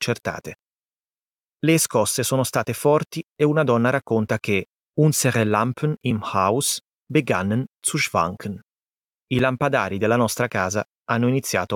accertate. Le scosse sono state forti e una donna racconta che unsere Lampen im Haus begannen zu schwanken. I lampadari della nostra casa hanno iniziato a